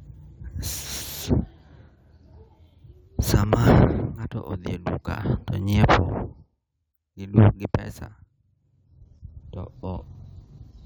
Sama ng'ato odhi e eduka to onyiepo, idwaro gi pesa to